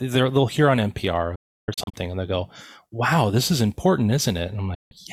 they'll hear on NPR, they'll hear something, and they'll go, "Wow, this is important, isn't it?" And I'm like,